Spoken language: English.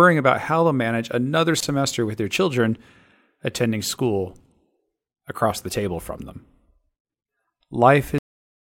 worrying about how they'll manage another semester with their children attending school across the table from them. Life is